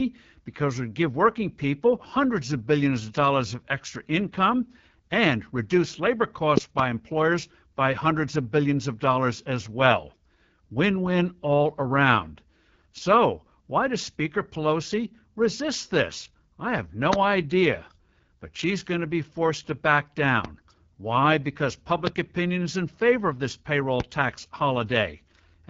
because it would give working people hundreds of billions of dollars of extra income and reduce labor costs by employers by hundreds of billions of dollars as well. Win win all around. So, why does Speaker Pelosi resist this? I have no idea. But she's going to be forced to back down. Why? Because public opinion is in favor of this payroll tax holiday.